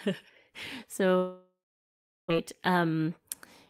so night um